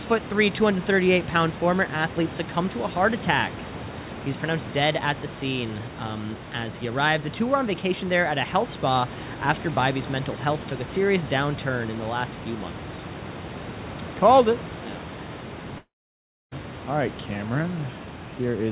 foot three, 238 pound former athlete succumbed to a heart attack. He's pronounced dead at the scene um, as he arrived. The two were on vacation there at a health spa after Bybee's mental health took a serious downturn in the last few months. Called it. Yeah. all right, Cameron. Here is